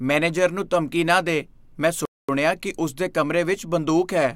manager ਨੂੰ ਧਮਕੀ ਨਾ ਦੇ ਮੈਂ ਸੁਣਿਆ ਕੀ ਉਸ ਦੇ ਕਮਰੇ ਵਿੱਚ ਬੰਦੂਕ ਹੈ